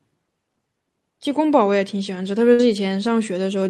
鸡公煲我也挺喜欢吃，特别是以前上学的时候，